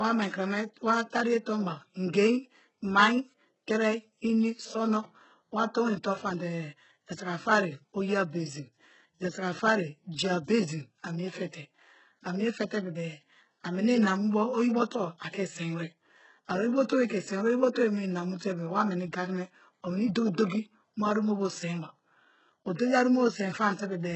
wa mai kramayi wa tariye tonba, iger, mai, trei, ini, sono, wa ton wenii ton famate-e jasaki a fe ye oyi a basin jasaki a fe ye jei-a basin a mie pete, a mie fete bebe-e a meni ina mubo oyibo tubo a ke sein were, a oyibo tubo be ke sein were, oyi bo tubo be inina mu te-e wa meni gari me o meni doki doki mu aru me bo sein ba, o doki aru me bo sein famate be-be-e